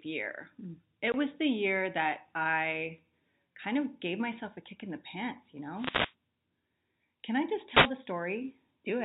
year. Mm. It was the year that I kind of gave myself a kick in the pants, you know? Can I just tell the story? Do